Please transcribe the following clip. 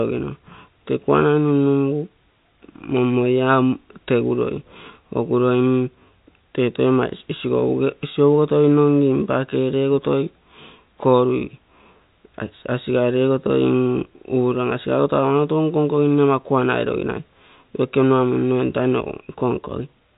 perogimo. Te kuanai nunnugu, mommoi ee teguloi. Oguroi mm-tee toi isigarogo toi nno ngim. Paakere ogo toi korui, asiga lego toi urom, asigago taa mautou nko-nkogiguine ama kuanai-nogirai. Ekenua munno etano egu nko-nkogi.